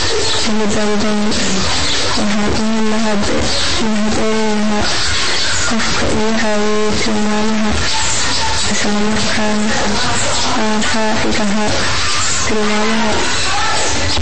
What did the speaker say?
ugu dambeyn waxaan uga mahadcelin lahaa qofka iga caawiyay tilmaamaha isla markaana aan raaci lahaa tilmaamaha